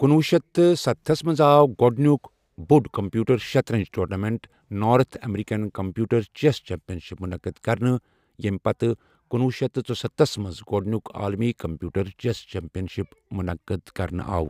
کُنٛوُ شیٚتھ ستتھس منٛز آو گۄڈنیُک بوٚڑ کمپیوٹر شطرنج tournament, north American computer chess championship منعقد کرنہٕ، ییٚمہِ پتہٕ کنوُہ شتھ ژُستتھس منٛز گۄڈٕنیک عالمی کمپیوٹر چیس چیمپین شپ منعقد كرنہٕ آو